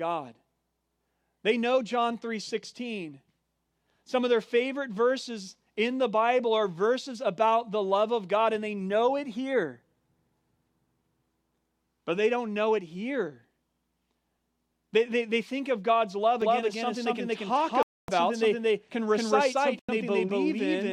God. They know John 3:16. Some of their favorite verses in the Bible are verses about the love of God and they know it here. But they don't know it here. They, they, they think of God's love again as something they can talk about, something they can recite, something they believe in,